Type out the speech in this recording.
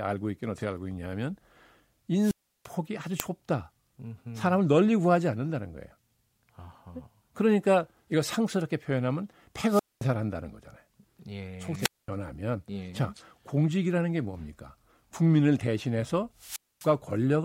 알고 있긴 어떻게 알고 있냐면 하 폭이 아주 좁다. 사람을 널리 구하지 않는다는 거예요. 그러니까 이거 상스럽게 표현하면 패거리 인사를 한다는 거잖아요. 예. 총세게 변하면 예. 자 공직이라는 게 뭡니까? 국민을 대신해서 권력을